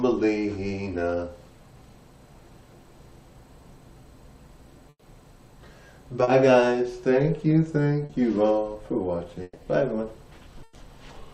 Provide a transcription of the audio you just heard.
Melina. Bye guys. Thank you, thank you all for watching. Bye everyone.